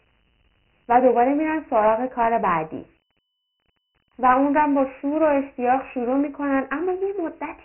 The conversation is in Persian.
و دوباره میرن سراغ کار بعدی. و اون رو با شور و اشتیاق شروع میکنن اما یه مدتی